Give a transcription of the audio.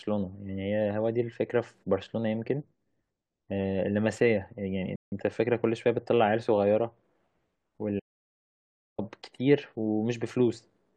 برشلونه يعني هي هو دي الفكره في برشلونه يمكن آه، اللمسية يعني انت فاكرة كل شوية بتطلع عيال صغيرة والعيال اه كتير ومش بفلوس